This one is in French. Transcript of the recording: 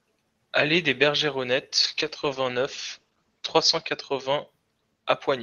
Allée des Bergeronettes, quatre-vingt-neuf, trois cent quatre-vingts Appoigny